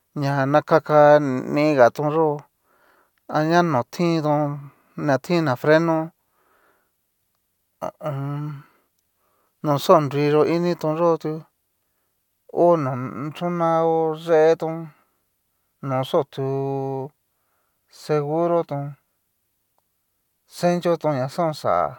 nakaka nigatón aña notiton na tina freno ho o on. no xa o nruiyo initon yó tu, o no xonao yeetón, no xa otu seguro tón encho tón na xauxa